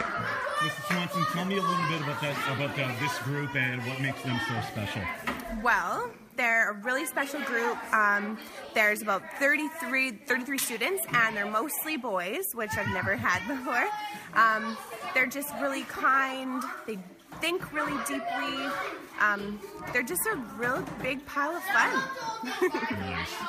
Mrs. Swanson, tell me a little bit about that about the, uh, this group and what makes them so special. Well, they're a really special group. Um, there's about 33, 33 students, and they're mostly boys, which I've never had before. Um, they're just really kind. They think really deeply. Um, they're just a real big pile of fun.